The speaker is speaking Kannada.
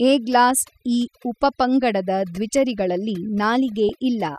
ಏಗ್ಲಾಸ್ ಈ ಉಪಪಂಗಡದ ದ್ವಿಚರಿಗಳಲ್ಲಿ ನಾಲಿಗೆ ಇಲ್ಲ.